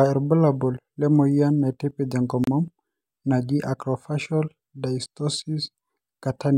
irbulabol le moyian naitipij enkomom naji Acrofacial dysostosis Catania